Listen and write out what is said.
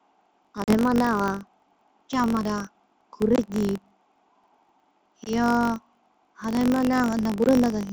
Hadayi manaa ŋa ca ma daha kûrra dîi. Iyoo hadayi manaa ŋa